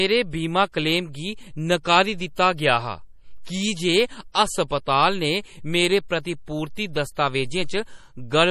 मेरे बीमा क्लेम गी नकारी दित्ता गेआ हा की जे अस्पताल ने मेरे प्रतिपूर्ति दस्तावेजें च